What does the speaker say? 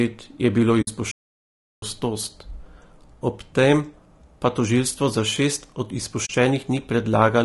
devet je bilo izpuščenih prostost, ob tem pa tožilstvo za šest od izpuščenih ni predlagalo